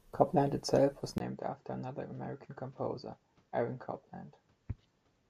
Copland itself was named after another American composer, Aaron Copland.